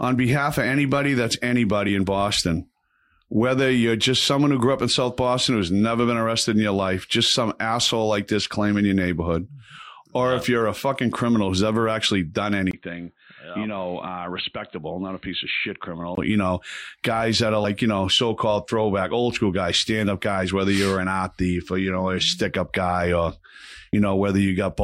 on behalf of anybody that's anybody in Boston, whether you're just someone who grew up in South Boston who's never been arrested in your life, just some asshole like this claiming your neighborhood, or yeah. if you're a fucking criminal who's ever actually done anything, yeah. you know, uh, respectable, not a piece of shit criminal, you know, guys that are like, you know, so called throwback, old school guys, stand up guys, whether you're an art thief or, you know, a stick up guy or, you know, whether you got